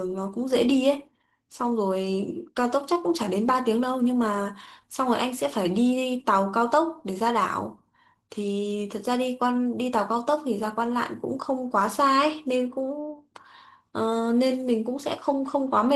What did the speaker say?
đường nó cũng dễ đi ấy. Xong rồi cao tốc chắc cũng chả đến 3 tiếng đâu nhưng mà xong rồi anh sẽ phải đi tàu cao tốc để ra đảo. Thì thật ra đi quan đi tàu cao tốc thì ra Quan Lạn cũng không quá xa ấy nên cũng Ờ, nên mình cũng sẽ không không quá mệt